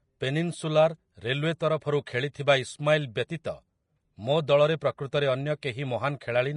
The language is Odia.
ପେନିନ୍‌ସୁଲାର୍‌ ରେଲ୍‌ଓ୍ୱେ ତରଫରୁ ଖେଳିଥିବା ଇସ୍‌ମାଇଲ୍ ବ୍ୟତୀତ ମୋ ଦଳରେ ପ୍ରକୃତରେ ଅନ୍ୟ କେହି ମହାନ ଖେଳାଳି